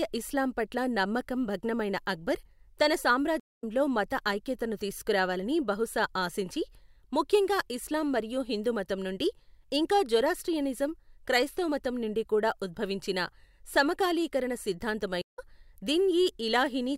ఇస్లాంపట్ల నమ్మకం భగ్నమైన అక్బర్ తన సామ్రాజ్యంలో మత ఐక్యతను తీసుకురావాలని బహుశా ఆశించి, ముఖ్యంగా ఇస్లాం మరియు హిందూమతంనుండి, ఇంకా జొరాస్ట్రియనిజం, క్రైస్తవమతం నుండి కూడా ఉద్భవించిన సమకాలీకరణ సిద్ధాంతమైన దిన్ ఇ ఇలాహీని